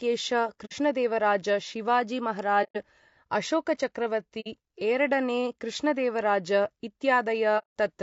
कृष्णदेवराज शिवाजि महाराज अशोकचक्रवर्ति एरडने कृष्णदेवराज इत्यादय तत्र